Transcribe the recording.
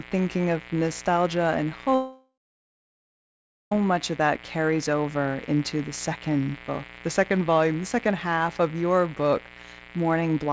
thinking of nostalgia and hope much of that carries over into the second book, the second volume, the second half of your book, Morning